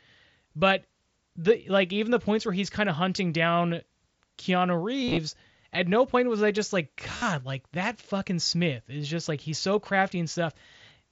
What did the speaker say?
but the like even the points where he's kind of hunting down Keanu Reeves, at no point was I just like god, like that fucking Smith is just like he's so crafty and stuff.